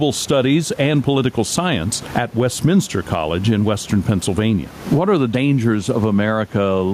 studies and political science at Westminster College in Western Pennsylvania. What are the dangers of America